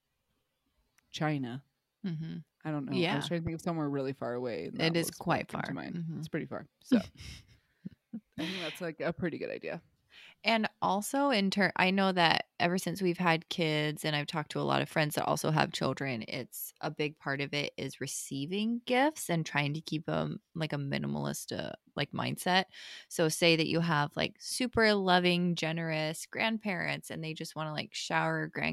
china Mm-hmm. I don't know. Yeah. I was trying to think of somewhere really far away. It is quite far. Mm-hmm. It's pretty far. So I think that's like a pretty good idea. And also in turn I know that ever since we've had kids and I've talked to a lot of friends that also have children, it's a big part of it is receiving gifts and trying to keep them like a minimalist uh, like mindset. So say that you have like super loving, generous grandparents and they just want to like shower